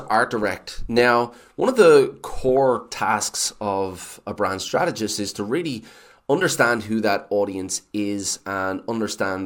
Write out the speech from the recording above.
art direct. Now, one of the core tasks of a brand strategist is to really understand who that audience is and understand